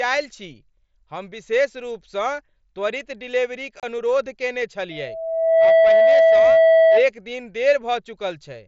छी। हम विशेष रूपसँ त्वरित डिलीवरीक अनुरोध केने छलियैक आ पहिननै सँ एक दिन देर भऽ चुकल छै